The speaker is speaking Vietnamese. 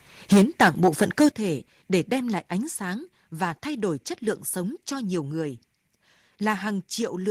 hiến tặng bộ phận cơ thể để đem lại ánh sáng và thay đổi chất lượng sống cho nhiều người là hàng triệu lượt